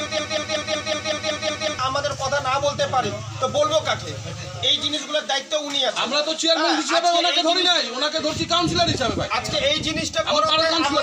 আমাদের কথা না বলতে পারি তো বলবো কাকে এই জিনিসগুলোর দায়িত্ব উনি আছে আমরা তো চেয়ারম্যান হিসেবে ওনাকে ধরি নাই ওনাকে ধরছি কাউন্সিলর হিসেবে ভাই আজকে এই জিনিসটা